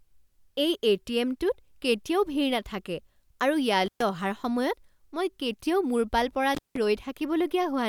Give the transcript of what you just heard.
এই এ.টি.এম.টোত কেতিয়াও ভিৰ নাথাকে আৰু ইয়ালৈ অহাৰ সময়ত মই কেতিয়াও মোৰ পাল পৰালৈ ৰৈ থাকিবলগীয়া হোৱা